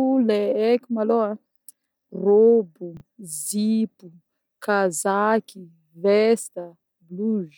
le eko malôha an: robo, zipo, kazaky, veste,